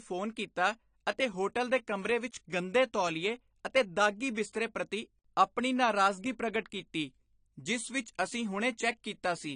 Phone ਕੀਤਾ ਅਤੇ hotel ਦੇ ਕਮਰੇ ਵਿੱਚ ਗੰਦੇ ਤੌਲੀਏ ਅਤੇ ਦਾਗ਼ੀ ਬਿਸਤਰੇ ਪ੍ਰਤੀ ਆਪਣੀ ਨਾਰਾਜ਼ਗੀ ਪ੍ਰਗਟ ਕੀਤੀ ਜਿਸ ਵਿੱਚ ਅਸੀਂ ਹੁਣੇ ਚੈੱਕ ਕੀਤਾ ਸੀ।